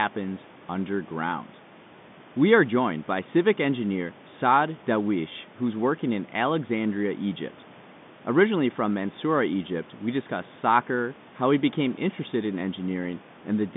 happens underground. We are joined by civic engineer Saad Dawish, who's working in Alexandria, Egypt. Originally from Mansoura, Egypt, we discussed soccer, how he became interested in engineering, and the